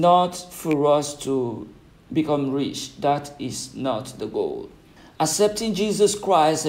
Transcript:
not for us to become rich. That is not the goal. Accepting Jesus Christ